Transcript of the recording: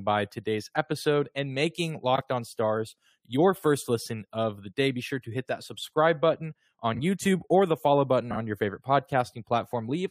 by today's episode and making Locked On Stars your first listen of the day. Be sure to hit that subscribe button on YouTube or the follow button on your favorite podcasting platform. Leave